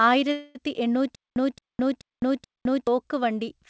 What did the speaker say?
ആയിരത്തിഎണ്ണൂറ്റിപതിനെട്ടില്‍ തോക്ക് വണ്ടി